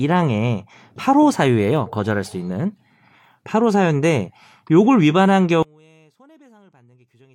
1항에 8호 사유예요. 거절할 수 있는 8호 사유인데 요걸 위반한 경우에 손해배상을 받는 게 규정이